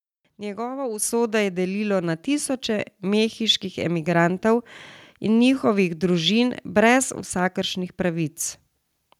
Njegovo usodo je delilo na tisoče mehiških emigrantov in njihovih družin brez vsakršnih pravic.